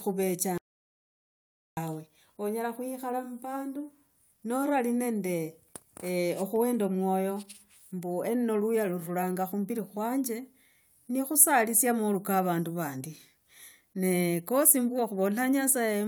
sikhuvechangao tawe. Onyela khwikhala muvandu norali nende okhwenda mwoyo tawe, mbu neluya lurula muviri kwanje nikhusalisia moli ka vandu vandi. Ne kosi mbwo, khuvola nyasaye